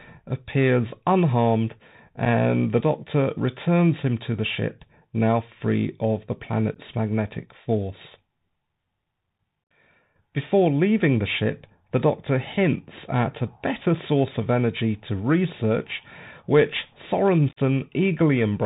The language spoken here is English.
appears unharmed and the Doctor returns him to the ship, now free of the planet's magnetic force. Before leaving the ship, the Doctor hints at a better source of energy to research, which Sorensen eagerly